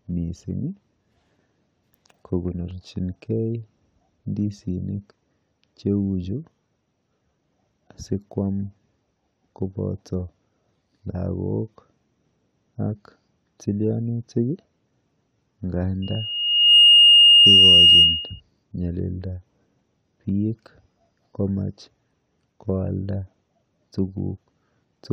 mising kokonorchin gei indisinik cheu Chu sikwam kobata lagok ak tilianutik ngandan igochin nyalindabik komach kwalda tuguk